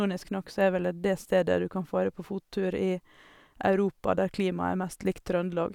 Ironisk nok så er vel det stedet du kan fare på fottur i Europa, der klimaet er mest likt Trøndelag.